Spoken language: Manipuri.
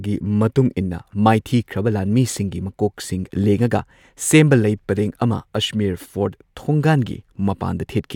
ꯃꯇꯨꯡ ꯏꯟꯅ ꯃꯥꯏꯊꯤꯈ꯭ꯔꯕ ꯂꯥꯟꯃꯤꯁꯤꯡꯒꯤ ꯃꯀꯣꯛꯁꯤꯡ ꯂꯦꯡꯉꯒ ꯁꯦꯝꯕ ꯂꯩꯄꯔꯦꯡ ꯑꯃ ꯑꯖꯃꯦꯔ ꯐꯣꯔꯠ ꯊꯣꯡꯒꯥꯟꯒꯤ ꯃꯄꯥꯟꯗ ꯊꯦꯠꯈꯤ꯫